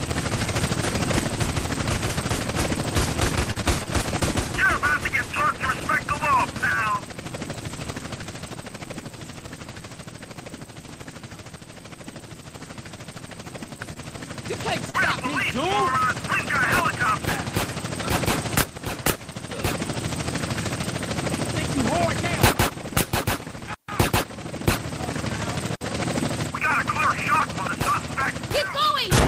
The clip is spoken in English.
Dude! got a helicopter? We got a clear shot the suspect! going!